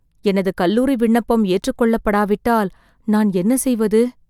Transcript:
எனது கல்லூரி விண்ணப்பம் ஏற்றுக் கொள்ள படாவிட்டால் நான் என்ன செய்வது!